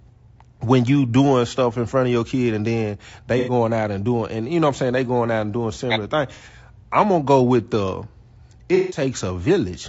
when you doing stuff in front of your kid and then they going out and doing and you know what I'm saying they going out and doing similar things? I'm gonna go with the. It takes a village